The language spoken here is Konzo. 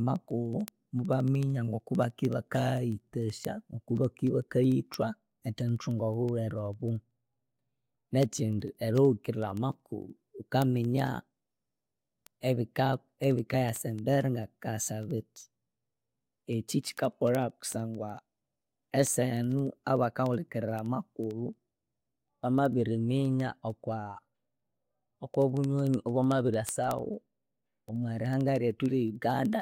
amakuru mubaminya ngokubakibakayitasya kubakibakayithwa erithendithunga obulwere obo. Nekyindi erihulikirira amakuru wukaminya ebika ebikayasa embere ngabikayasa bithi. Ekyi kyikakolha kusangwa esehenu abakahulikirira amakuru bamabiriminya okwa okwabunyoni obwamabiryasahu omwarihanga ryethu rye uganda